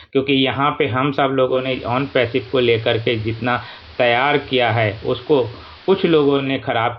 क्योंकि यहाँ पे हम सब लोगों ने ऑन पैसिव को लेकर के जितना तैयार किया है उसको कुछ लोगों ने खराब